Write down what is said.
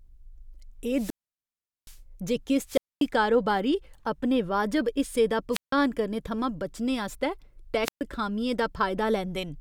जे किस कारोबारी अपने वाजब हिस्से दा भुगतान करने थमां बचने आस्तै खामियें दा फायदा लैंदे न।